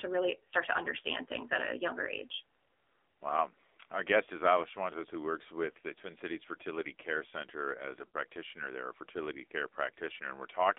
to really start to understand things at a younger age. Wow, our guest is Alice Schwantes, who works with the Twin Cities Fertility Care Center as a practitioner there, a fertility care practitioner. And we're talking